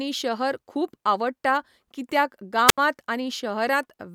शहर खूब आवडटा कित्याक गांवांत आनी शहरांत